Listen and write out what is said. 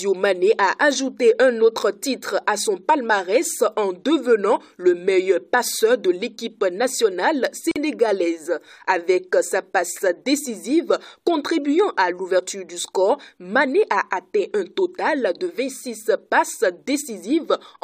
Mané a ajouté un autre titre à son palmarès en devenant le meilleur passeur de l'équipe nationale sénégalaise. Avec sa passe décisive contribuant à l'ouverture du score, Mané a atteint un total de 26 passes décisives